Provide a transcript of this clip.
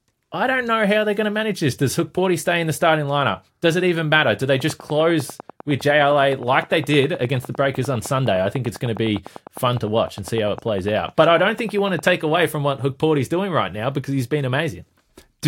I don't know how they're going to manage this. Does Hukporti stay in the starting lineup? Does it even matter? Do they just close with JLA like they did against the Breakers on Sunday? I think it's going to be fun to watch and see how it plays out. But I don't think you want to take away from what Hook is doing right now because he's been amazing.